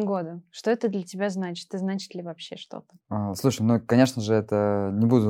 года. Что это для тебя значит? И значит ли вообще что-то? А, слушай, ну, конечно же, это не буду